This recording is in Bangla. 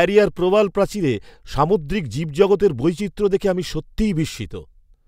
ব্যারিয়ার প্রবাল প্রাচীরে সামুদ্রিক জীবজগতের বৈচিত্র্য দেখে আমি সত্যিই বিস্মিত।